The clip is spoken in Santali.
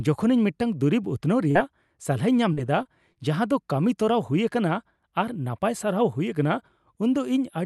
ᱡᱚᱠᱷᱚᱱ ᱤᱧ ᱢᱤᱫᱴᱟᱝ ᱫᱩᱨᱤᱵᱽ ᱩᱛᱱᱟᱹᱣ ᱨᱮᱭᱟᱜ ᱥᱟᱞᱦᱟᱧ ᱮᱢ ᱞᱮᱫᱟ ᱡᱟᱦᱟᱸᱫᱚ ᱠᱟᱹᱢᱤ ᱛᱚᱨᱟᱣ ᱦᱩᱭ ᱟᱠᱟᱱᱟ ᱟᱨ ᱱᱟᱯᱟᱭ ᱥᱟᱨᱦᱟᱣ ᱦᱩᱭ ᱟᱠᱟᱱᱟ ᱩᱱᱫᱚ ᱤᱧ